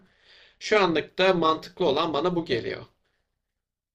Şu anlıkta mantıklı olan bana bu geliyor.